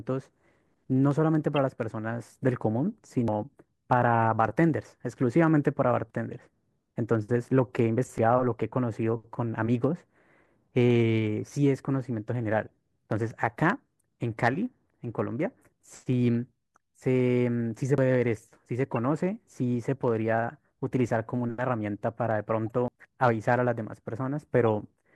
eventos no solamente para las personas del común, sino para bartenders, exclusivamente para bartenders. Entonces, lo que he investigado, lo que he conocido con amigos, eh, sí es conocimiento general. Entonces, acá, en Cali, en Colombia, sí se, mm, sí se puede ver esto, sí se conoce, sí se podría utilizar como una herramienta para de pronto avisar a las demás personas, pero